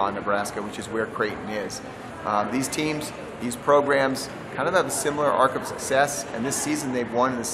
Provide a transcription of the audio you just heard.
Nebraska, which is where Creighton is. Uh, these teams, these programs kind of have a similar arc of success, and this season they've won in a